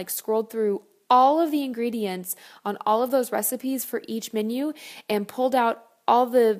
like scrolled through all of the ingredients on all of those recipes for each menu and pulled out all the